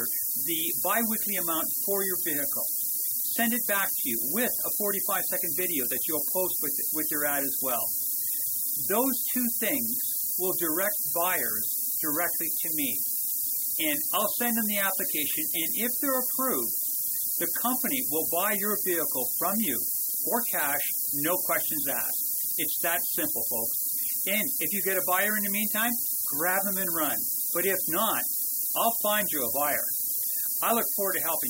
the biweekly amount for your vehicle send it back to you with a 45 second video that you'll post with, with your ad as well. Those two things will direct buyers directly to me. And I'll send them the application, and if they're approved, the company will buy your vehicle from you for cash, no questions asked. It's that simple, folks. And if you get a buyer in the meantime, grab them and run. But if not, I'll find you a buyer. I look forward to helping